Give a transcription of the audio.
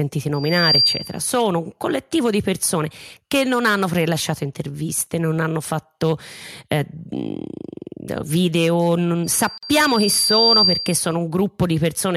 sentiti nominare, eccetera. Sono un collettivo di persone che non hanno rilasciato interviste, non hanno fatto eh, video, non, sappiamo chi sono perché sono un gruppo di persone